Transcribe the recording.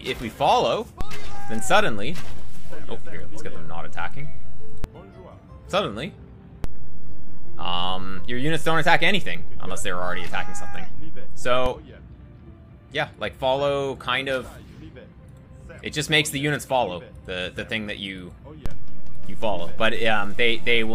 if we follow, then suddenly, oh here, let's get them not attacking. Suddenly, um, your units don't attack anything unless they're already attacking something. So, yeah, like follow kind of. It just makes the units follow the the thing that you you follow, but um, they they will